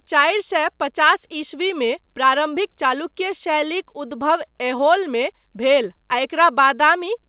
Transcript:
चारि सए पचास ई. मे, प्रारम्भिक चालुक्य शैलीक उद्भव, ऐहोलमे भेल, आ एकरा बादामी,